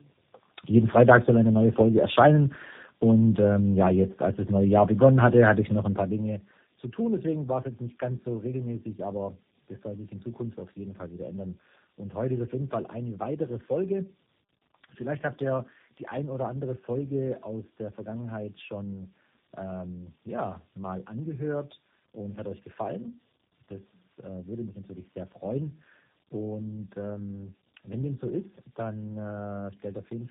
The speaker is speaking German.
Jeden Freitag soll eine neue Folge erscheinen. Und ähm, ja, jetzt, als das neue Jahr begonnen hatte, hatte ich noch ein paar Dinge zu tun. Deswegen war es jetzt nicht ganz so regelmäßig, aber das soll sich in Zukunft auf jeden Fall wieder ändern. Und heute ist auf jeden Fall eine weitere Folge. Vielleicht habt ihr die ein oder andere Folge aus der Vergangenheit schon ähm, ja, mal angehört und es hat euch gefallen. Das äh, würde mich natürlich sehr freuen. Und ähm, wenn dem so ist, dann äh, stellt auf jeden